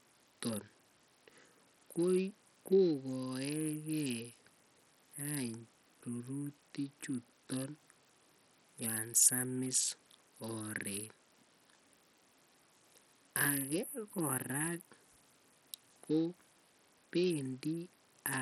chuton kokoeke any ruruti chuton yoon samis oreet, akee kora kobendi